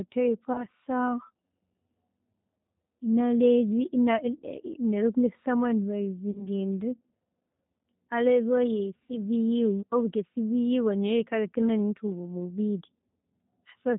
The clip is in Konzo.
eyikasa inalhebya, neryo ingathasya mu- advisinga indi alhebaye CV yiwe, obundi CV yiwe niyoyikalheka inaghana erithunga omubiri se-